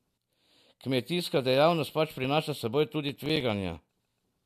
Kmetijska dejavnost pač prinaša s seboj tudi tveganja.